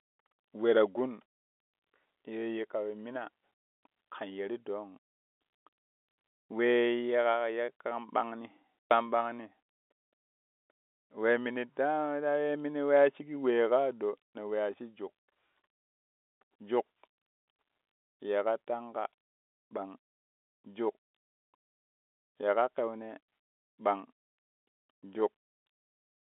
we-ta-gun ye yikka ti mina kan ye ti doong wee ye yeƙa kan bangni kan bangni we mini daa ta ye mini weya shigi weei ka aɗo ne weyai shi juk, juk yeƙa tanga bang juk yeƙa keune bang juk